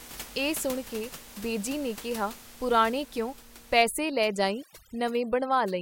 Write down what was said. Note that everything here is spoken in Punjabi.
ਇਹ ਸੁਣ ਕੇ ਬੇਜੀ ਨੇ ਕੀਹਾ, ਪੁਰਾਣੇ ਕਿਉਂ, ਪੈਸੇ ਲੈ ਜਾਈਂ ਨਵੇਂ ਬਣਵਾ ਲਵੀਂ.